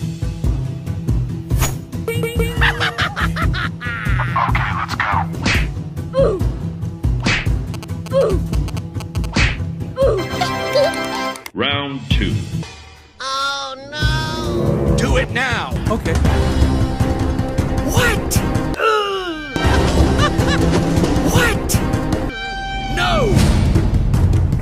Round two. Oh no! Do it now! Okay. What?